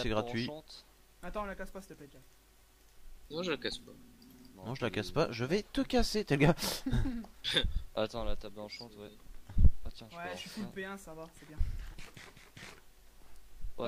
c'est gratuit. Attends, on la casse pas s'il te plaît, Non, je la casse pas. Non, je la casse pas, je vais te casser, tel gars. Attends, la table d'enchant, ouais. Ah tiens, je Ouais, je suis full P1, ça va, c'est bien. Oh,